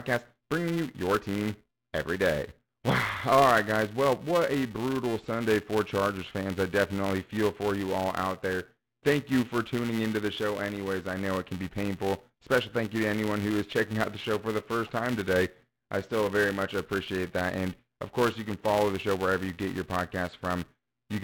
podcast, bringing you your team every day. Wow. All right, guys. Well, what a brutal Sunday for Chargers fans. I definitely feel for you all out there. Thank you for tuning into the show, anyways. I know it can be painful. Special thank you to anyone who is checking out the show for the first time today. I still very much appreciate that. And of course, you can follow the show wherever you get your podcast from. You